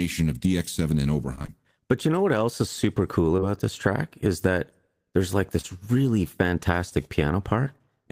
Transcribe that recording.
of DX7 and Oberheim. But you know what else is super cool about this track is that there's like this really fantastic piano part